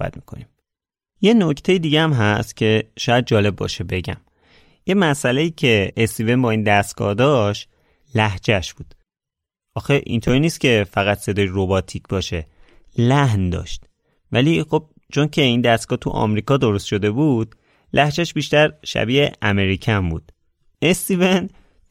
میکنیم یه نکته دیگه هم هست که شاید جالب باشه بگم یه مسئله ای که استیون با این دستگاه داشت لحجهش بود آخه اینطوری نیست که فقط صدای روباتیک باشه لحن داشت ولی خب چون که این دستگاه تو آمریکا درست شده بود لحجش بیشتر شبیه امریکن بود استیون